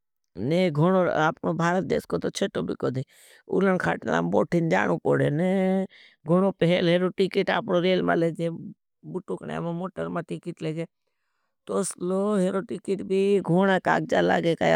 ने गोनो, अपनो भारत देश को तो छेटो भी कदी। उलन खाटलां बोठिन जानू पड़े ने। गोनो पहल हेरो टीकिट आपनो रेल माले जें, बुटूकने आपनो मोटर मा टीकिट लेगे। तो स्लो हेरो टीकिट भी गोना काक्जा लागे। काई